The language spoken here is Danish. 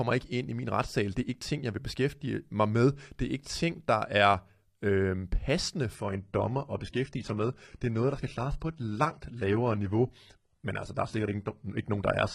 kommer ikke ind i min retssal. Det er ikke ting, jeg vil beskæftige mig med. Det er ikke ting, der er øh, passende for en dommer at beskæftige sig med. Det er noget, der skal klares på et langt lavere niveau. Men altså, der er sikkert ikke, ikke nogen, der er